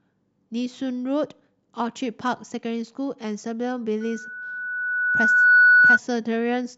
Nee Soon Road Orchid Park Secondary School and Billy's